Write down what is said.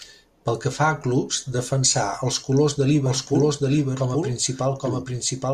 Pel que fa a clubs, defensà els colors de Liverpool com a principal club.